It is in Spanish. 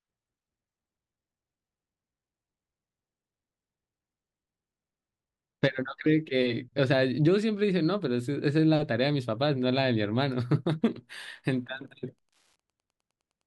Sí, que, o sea, yo siempre dije, no, pero eso- esa es la tarea de mis papás, no la de mi hermano. Entonces,